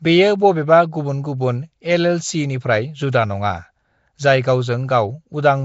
बेयो बबेबा गुबुन गुबुन एल.एल.सी.निफ्राय जुदा नङा, जाय गावजों-गाव उदां